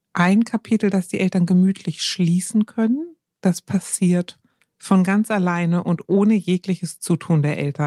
ein Kapitel, das die Eltern gemütlich schließen können. Das passiert von ganz alleine und ohne jegliches Zutun der Eltern